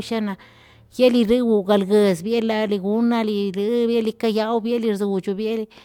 shana yeniriw galguesbiaꞌlalegon lalebie alekeꞌkayaw bieliguerzchowcho bieꞌ